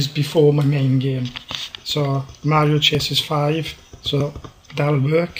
before my main game. So Mario Chases 5, so that'll work.